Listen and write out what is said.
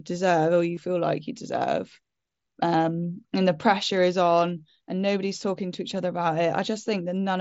deserve or you feel like you deserve um, and the pressure is on and nobody's talking to each other about it i just think that none